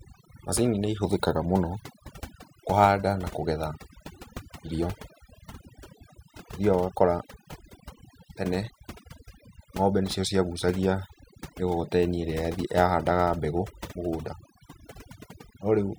Macini nĩihũthĩkaga mũno kũhanda na kũgetha irio. Ũthiaga ũgakora, tene ng'ombe nĩcio ciagucagia mĩgogoteni ĩrĩa yahandaga mbegũ mũgũnda. No rĩu